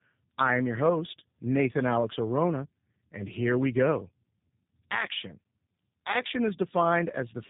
I am your host, Nathan Alex Orona, and here we go. Action. Action is defined as the